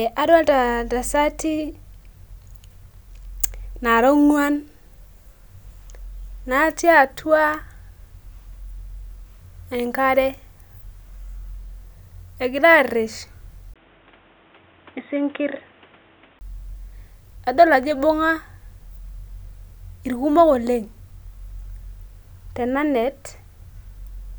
adolta ntasati nairowua nati atua enkare egira aresh isinkir adik ajo ibunga irkumok oleng tenanet